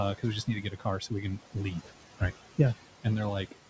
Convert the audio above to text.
Because uh, we just need to get a car so we can leave. Right. Yeah. And they're like,